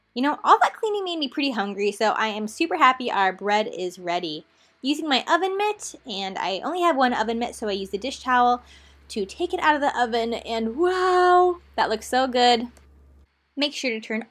You know, all that cleaning made me pretty hungry, so I am super happy our bread is ready using my oven mitt, and I only have one oven mitt, so I use the dish towel to take it out of the oven, and wow, that looks so good. Make sure to turn